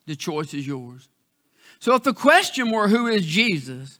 The choice is yours. So, if the question were, Who is Jesus?